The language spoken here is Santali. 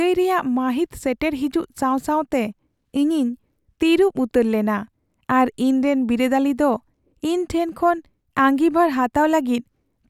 ᱨᱮᱭᱟᱜ ᱢᱟᱹᱦᱤᱛ ᱥᱮᱴᱮᱨ ᱦᱤᱡᱩᱜ ᱥᱟᱶ ᱥᱟᱶᱛᱮ ᱤᱧᱤᱧ ᱛᱤᱨᱩᱵ ᱩᱛᱟᱹᱨ ᱞᱮᱱᱟ ᱟᱨ ᱤᱧᱨᱮᱱ ᱵᱤᱨᱟᱹᱫᱟᱹᱞᱤ ᱫᱚ ᱤᱧ ᱴᱷᱮᱱ ᱠᱷᱚᱱ ᱟᱸᱜᱤᱵᱷᱟᱨ ᱦᱟᱛᱟᱣ ᱞᱟᱹᱜᱤᱫ